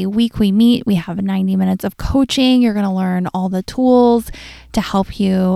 week we meet, we have 90 minutes of coaching. You're going to learn all the tools to help you,